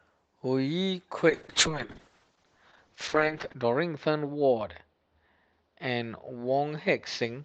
Ooi Kok Chuen Frank Dorrington Ward and Wong Heck Sing